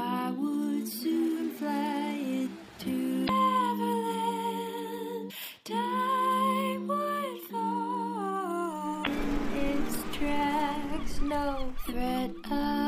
I would soon fly to Neverland. Time would fall, its tracks. No threat of